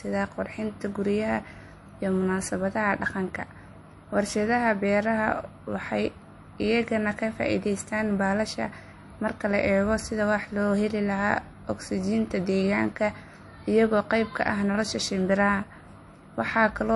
qurxinta guryaha iyo munaasabadaha dhaqanka. Warshadaha beeraha waxay iyana ka faa’iidaystaan baalasha marka la eego sidii wax looga heli lahaa ogsijiinta deegaanka iyagoo qayb ka ah nolosha shinbiraha. Waxaa kaloo